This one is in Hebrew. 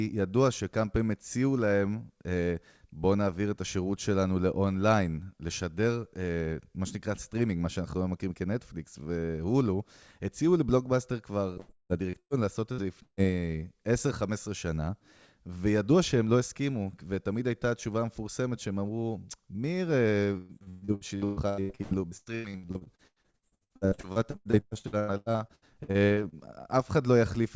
ידוע, שכמה פעמים הציעו להם, אה, בואו נעביר את השירות שלנו לאונליין, לשדר, מה שנקרא סטרימינג, מה שאנחנו היום מכירים כנטפליקס והולו, הציעו לבלוגבאסטר כבר, לדירקטוריון, לעשות את זה לפני 10-15 שנה. וידוע שהם לא הסכימו, ותמיד הייתה התשובה המפורסמת שהם אמרו, מי יראה וידאו בשידור חי, כאילו, בסטרימינג? לא... והתשובה תמיד הייתה של ההנהלה, אה, אף אחד לא יחליף